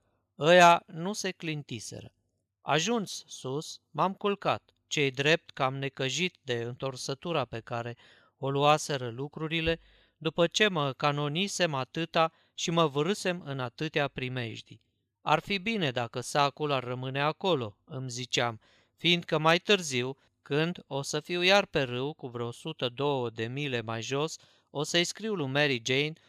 Ăia nu se clintiseră. Ajuns sus, m-am culcat, cei drept că am necăjit de întorsătura pe care o luaseră lucrurile după ce mă canonisem atâta și mă vârâsem în atâtea primejdii. Ar fi bine dacă sacul ar rămâne acolo, îmi ziceam, fiindcă mai târziu, când o să fiu iar pe râu cu vreo 102 de mile mai jos, o să-i scriu lui Mary Jane